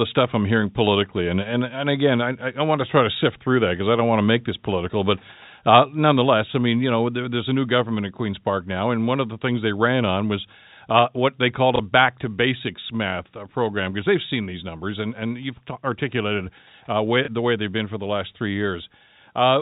the stuff I'm hearing politically, and and, and again, I, I want to try to sift through that because I don't want to make this political, but uh, nonetheless, I mean, you know, there, there's a new government in Queens Park now, and one of the things they ran on was uh, what they called a back to basics math uh, program because they've seen these numbers, and and you've t- articulated uh, way, the way they've been for the last three years. Uh,